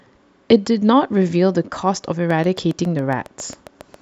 IT did not reveal the cost of eradicating the rats